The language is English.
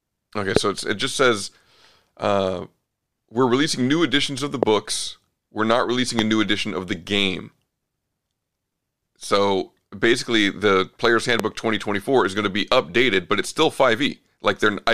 Okay, so it just says uh, we're releasing new editions of the books. We're not releasing a new edition of the game. So basically, the Player's Handbook 2024 is going to be updated, but it's still 5e. Like they're,